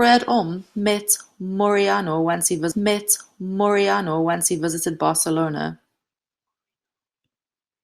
Preud'homme met Mourinho when he once visited Barcelona.